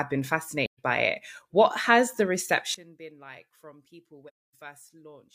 been fascinated by it. What has the reception been like from people when first launched?